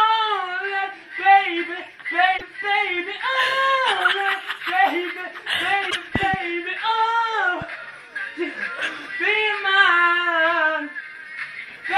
oh, baby, baby, baby, oh, baby, baby, baby, oh, be mine.